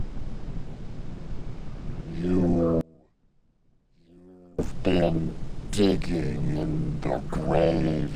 You. You've been digging in the grave.